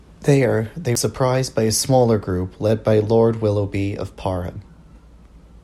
There, they surprised by a smaller group led by Lord Willoughby of Parham.